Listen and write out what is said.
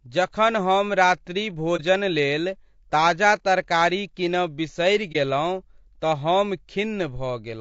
जखन हम रात्रि भोजनलेल ताजा तरकारी कीनब बिसरि गेलहुँ त हम खिन्न भ